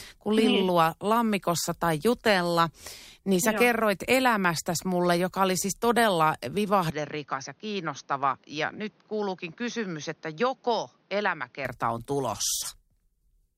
kuin niin. lillua niin. lammikossa tai jutella, niin sä Joo. kerroit elämästäs mulle, joka oli siis todella vivahderikas ja kiinnostava. Ja nyt kuuluukin kysymys, että joko elämäkerta on tulossa?